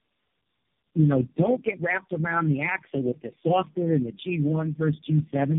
you know, don't get wrapped around the axle with this software and the G1 versus G7.